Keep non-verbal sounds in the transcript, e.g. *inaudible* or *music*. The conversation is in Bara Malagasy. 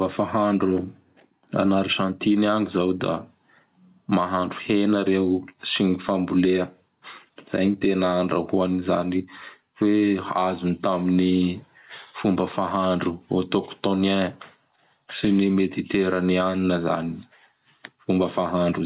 fahandro *noise* an'Arzantiny agny zao da mahandro hena reo sy gn fambolea. *noise* Zay gny tena andrahoany zany. *noise* Hoe azony tamin'ny fomba fahandro Ötoctônien *noise* sy ny Mediteranianina zany fomba fahandro